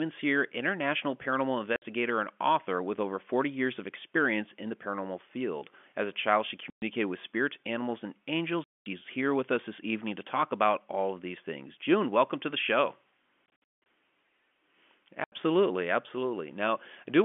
seer, international paranormal investigator, and author with over 40 years of experience in the paranormal field. As a child, she communicated with spirits, animals, and angels, she's here with us this evening to talk about all of these things. June, welcome to the show. Absolutely, absolutely. Now, I do